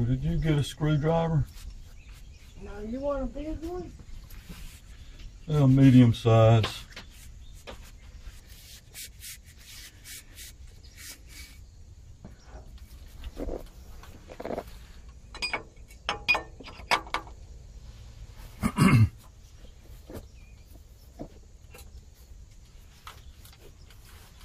did you get a screwdriver? No, you want a big one? Uh, medium size